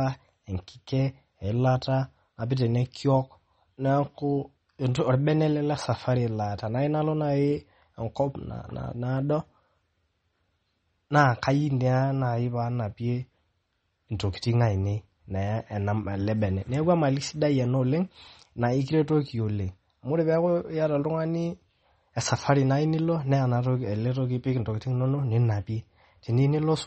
enkige, elata, neaku olbene ale le safari naa tenayeu nalo nai enkop naado naa keyeu naii nanapie intokitin ainei naa ale bene, neaku emali sidai oleng naa ekiretoki oleng, amu ore peaku ieta oltungani esafari naii nilo naa ale toki ipik ntokitin inono ninapie, teniyeu nilo